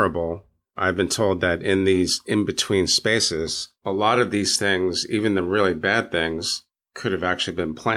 horrible, I've been told that in these in between spaces, a lot of these things, even the really bad things, could have actually been